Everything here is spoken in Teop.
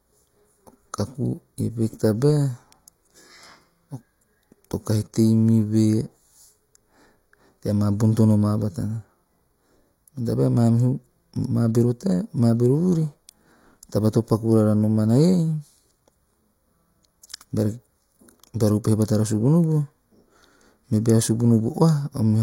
Effect tabae to kahi tei mi ve tea maa bon to nomaa batana. Mene tabae mamihu, maa bero taem maa bero vuri, taba to paku nubu, me bea subunubu oha, o